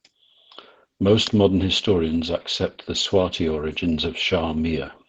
Most modern historians accept the Swati origins of Shah Mir.